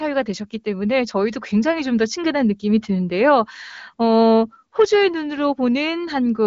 사위가 되셨기 때문에 저희도 굉장히 좀 더 친근한 느낌이 드는데요. 어, 호주의 눈으로 보는 한국.